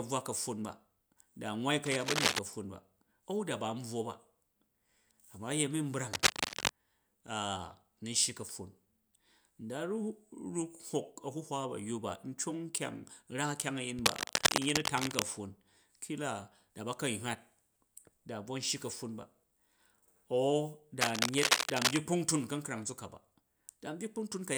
ka̱bvwa ka̱pffun ba da nwwai ka̱yat ba̱nyet ka̱pffun ba an da ba nvuwo ba a̱ma uyemi n brang a u nun shyi ka̱pffun, a da ru ru hok a̱ huhwa a̱yyu ba ntyong nkyong ra kyang a̱yin ba n yet a̱tang ka̱pffun kila da ba ka nhywat da n bvo nshyi ka̱pffun ba an da nyet da n byyi kpangtun u̱ ka̱nkrang nzwe ka ba, da n byyi kpangtun ka̱yat